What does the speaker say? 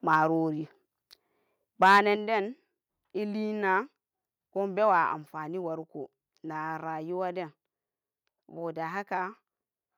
marori banenden ilina gwobewa anfani warko nəa rayuwandan wodahaka